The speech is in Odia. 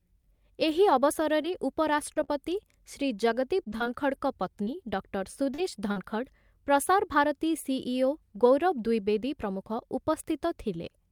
ଏହି ଅବସରରେ ଉପରାଷ୍ଟ୍ରପତି ଶ୍ରୀ ଜଗଦୀପ ଧନଖଡ଼ଙ୍କ ପତ୍ନୀ ଡକ୍ଟର ସୁଦେଶ ଧନଖଡ଼, ପ୍ରସାର ଭାରତୀ ସିଇଓ ଗୌରବ ଦ୍ୱିବେଦୀ ପ୍ରମୁଖ ଉପସ୍ଥିତ ଥିଲେ ।